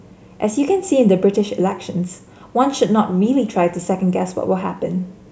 as you can see in the British elections one should not really try to second guess what will happen